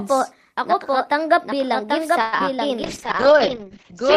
Ako po, nakakatanggap bilang gift sa akin. Good!